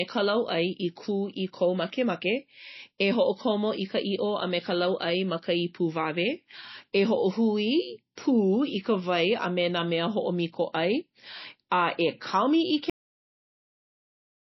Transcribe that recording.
ka lauʻai i kū i kou makemake. E hoʻokomo i ia ʻiʻo me ka lauʻai ma ka ipu wawe. E hoʻohui pū i ka wai a me nā mea hoʻomiko ʻai. A e kāomi i ke